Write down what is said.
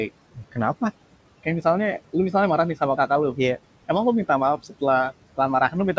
Zai kenapa kayak misalnya lu misalnya marah nih sama kakak lu iya yeah. emang lu minta maaf setelah setelah marah lu minta